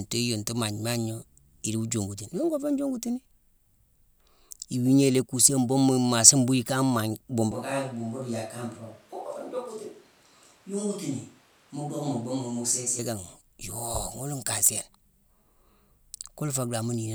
yuntiyi yuntu magne magne, idi wu jongutini. Nune ngo fé njongutinine. Iwignéye i la kusiyi an bumma, maasa mbuyi kama ma bhumbu kan-bhumbu di yéck kan puroopi. Ghune ngo féé njongutini. Yongutini mu dhocké mu bhumma, mu sééck sééckaghi, yoo ghune nkaye sééne. Ghuna féé dhamma niini